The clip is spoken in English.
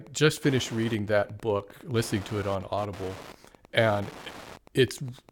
just finished reading that book, listening to it on Audible, and it's